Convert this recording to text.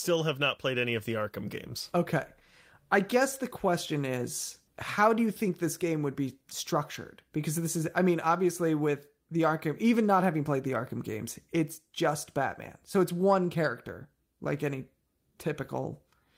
still have not played any of the Arkham games. Okay. I guess the question is how do you think this game would be structured? Because this is, I mean, obviously with the Arkham, even not having played the Arkham games, it's just Batman. So it's one character, like any typical